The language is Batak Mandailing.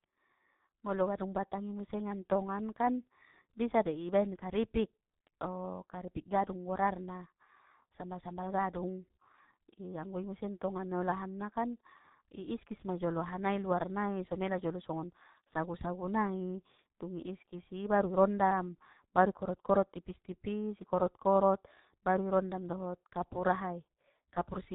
Molo gadung batangi musengan tongan kan, bisa dei ibaen karipik, o karipik gadung golarna, sambal sambal gadung, oi anggo museng tongan olahanna kan, i iskis ma jolo aha nai luarnai so mela jolo songon sagu sagu nai, dung i iskis i baru i rondam, baru ikorot korot tipis tipis i korot korot, baru irondam dohot kapur ahai kapur